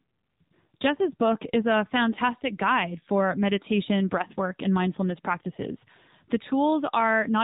Jess's book is a fantastic guide for meditation, breathwork, and mindfulness practices. The tools are not